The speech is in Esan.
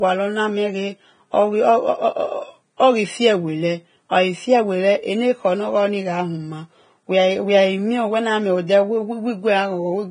oghifiefele oghai fie wele enekhonokhoni ya gha huma wei mio bho de wi-gue gha ghon ghon wi-gue